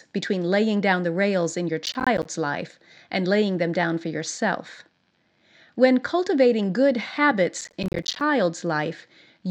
between laying down the rails in your child's life and laying them down for yourself. When cultivating good habits in your child's life,